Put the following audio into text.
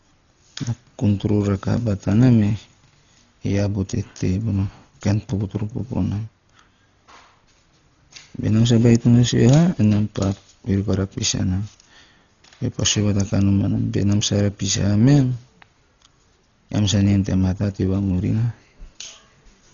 control me iaa bo tetee pa kaen popo toro popo nam. Benam sa baitono sue haa, enam pa eori pa rapis aham, repa sue bata kanom anam, "benam sa rapisi haa ameam, eam sa ante haa nom tea mataa teo vamurina."